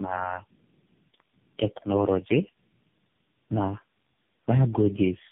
tekinoronjĩ, na languages